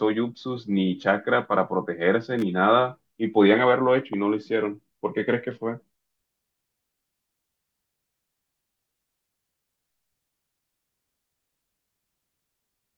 jutsus ni chakra para protegerse ni nada y podían haberlo hecho y no lo hicieron. ¿Por qué crees que fue?